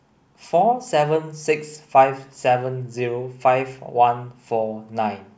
four seven six five seven zero five one four nine